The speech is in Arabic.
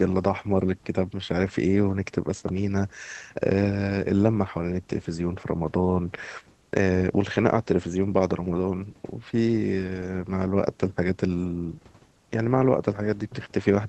جلاد أحمر للكتاب مش عارف إيه ونكتب أسامينا آه اللمة حوالين التلفزيون في رمضان آه والخناقة على التلفزيون بعد رمضان وفي آه مع الوقت الحاجات يعني مع الوقت الحاجات دي بتختفي واحدة